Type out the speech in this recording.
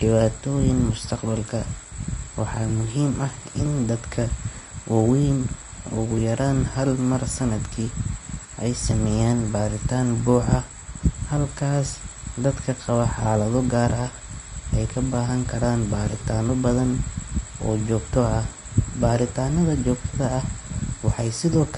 dhibaatooyin mustaqbalka. Waxaa muhiim ah in dadka waaweyn ugu yaraan hal mar sanadkii ay sameeyaan baaritaan buuxa, halka dadka qaba xaalado gaar ah ay u baahan karaan baritaano badan oo joogto ah. Baritaannada joogtada ah waxay sidoo